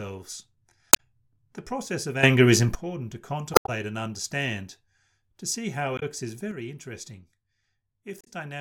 themselves. The process of anger is important to contemplate and understand. To see how works is very interesting. If dynamic